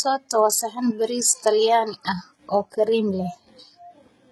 Risotto waa saxan bariis Talyaani ah oo kareem leh.